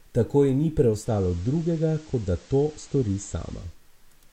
Tako ji ni preostalo drugega, kot da to stori sama.